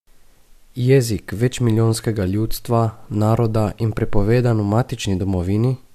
Jezik večmilijonskega ljudstva, naroda in prepovedan v matični domovini?